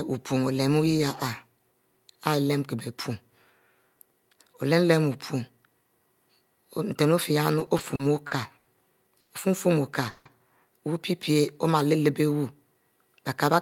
iri nten biupoung hey. olerm wu poung, nten ofieh ori mie funn wu chiele ori funn-funn ari bie lehle-lehle, kap-bie